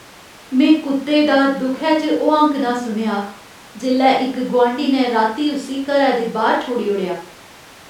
में कुत्ते दा दुखै च हुआंकना सुनेआ जेल्लै इक गुआंढी ने राती उस्सी घरै दे बाह्‌र छोड़ी ओड़ेआ।